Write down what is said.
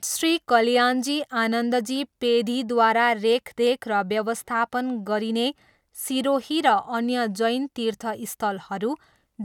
श्री कल्याणजी आनन्दजी पेधीद्वारा रेखदेख र व्यवस्थापन गरिने सिरोही र अन्य जैन तीर्थस्थलहरू